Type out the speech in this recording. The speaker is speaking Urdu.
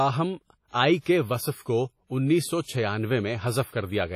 تاہم، آئی کے وصف کو انیس سو چھیانوے میں حذف کردیا